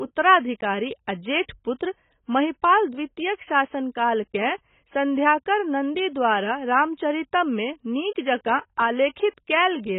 उत्तराधिकारी आ जेठ पुत्र, महिपाल द्वितीयक शासनकालकेँ सन्ध्याकर नन्दी द्वारा रामचरितममे नीक जकाँ आलेखित कयल गेल